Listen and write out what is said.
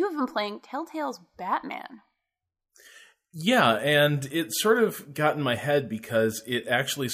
you have been playing Telltale's Batman. Yeah, and it sort of got in my head because it actually